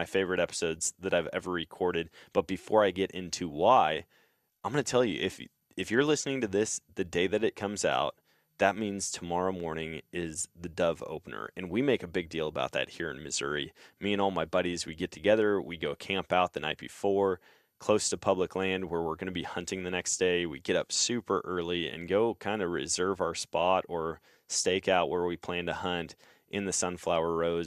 favorite episodes that I've ever recorded. But before I get into why, I'm going to tell you if if you're listening to this the day that it comes out, that means tomorrow morning is the Dove opener. And we make a big deal about that here in Missouri. Me and all my buddies, we get together, we go camp out the night before, close to public land where we're going to be hunting the next day. We get up super early and go kind of reserve our spot or stake out where we plan to hunt in the sunflower rows